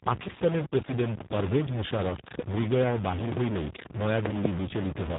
পাকিস্তানের প্রেসিডেন্ট পারভেজ মুশারফ মৃগয়ায় বাহির হইলেই নয়াদিল্লি বিচলিত